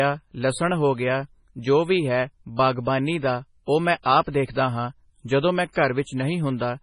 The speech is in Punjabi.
ਗਿਆ ਲਸਣ ਹੋ ਗਿਆ ਜੋ ਵੀ ਹੈ ਬਾਗਬਾਨੀ ਦਾ ਉਹ ਮੈਂ ਆਪ ਦੇਖਦਾ ਹਾਂ ਜਦੋਂ ਮੈਂ ਘਰ ਵਿੱਚ ਨਹੀਂ ਹੁੰਦਾ